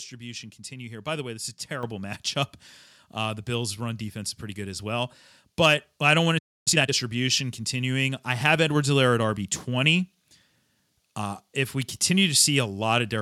distribution continue here. By the way, this is a terrible matchup. Uh, the Bills' run defense is pretty good as well. But I don't want to see that distribution continuing. I have Edwards Helaire at RB20. Uh, if we continue to see a lot of Darrel